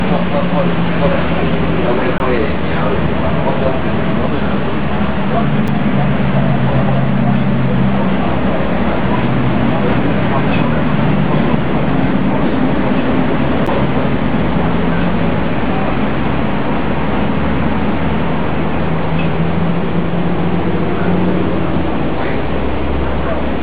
空眼，